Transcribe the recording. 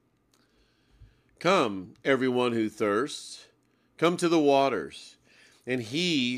Come, everyone who thirsts, come to the waters. And he